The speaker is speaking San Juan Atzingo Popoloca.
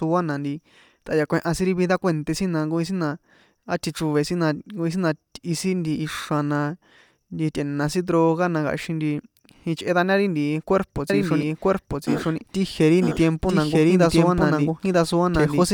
ndasoa na nti tꞌayakuehan sin ri vida kue̱nté sin na nkojín na átjichroe sin na nkojin sin na itꞌi sin xra̱ na nti tꞌe̱na sin droga kja̱xin nti ichꞌe dañar ti cuerpo tsixroni tijie ri tiempo na nkojin ndasoa na nti tjejó